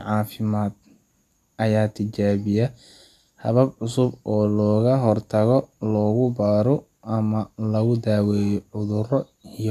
caafimaad ayaa tijaabiya habab cusub oo looga hortago, lagu baaro, ama lagu daweeyo cudurro iyo